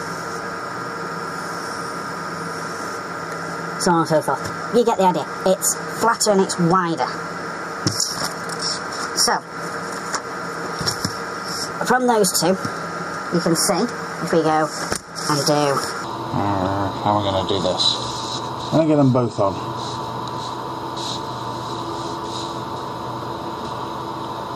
so on and so forth. You get the idea. It's flatter and it's wider. So, from those two, you can see if we go and do. Uh, how am I going to do this? I'm going to get them both on.